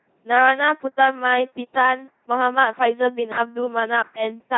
Narana Putumaippittan Muhamad Faisal Bin Abdul Manap and